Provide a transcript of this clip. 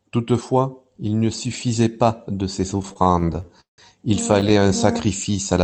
Toutefois il ne suffisait pas de ces offrandes, il fallait un sacrifice à la